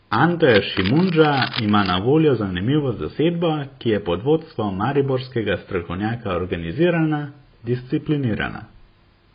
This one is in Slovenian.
Ante Šimundža ima na voljo zanimivo zasedbo, ki je pod vodstvom mariborskega strokovnjaka organizirana, disciplinirana.